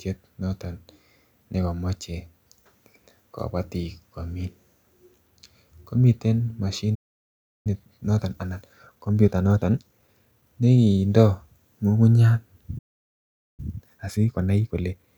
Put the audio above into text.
noton ne komoche kobotik komin. Komiten moshinit noton anan komputa noton ne kindo ngungunyat asi konai kole